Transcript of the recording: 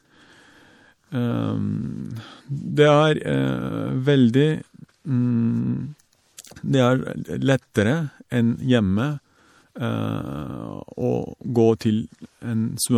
det er veldig Det er veld lettere enn hjemme å gå til en